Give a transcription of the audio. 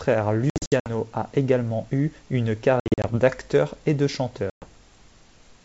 frère Luciano a également eu une carrière d'acteur et de chanteur.